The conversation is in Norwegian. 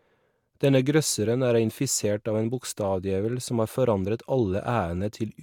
Denne grøsseren er infisert av en bokstavdjevel som har forandret alle "æ"-ene til